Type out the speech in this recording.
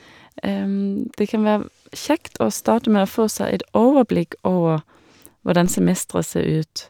Det kan være v kjekt å starte med å få seg et overblikk over hvordan semesteret ser ut.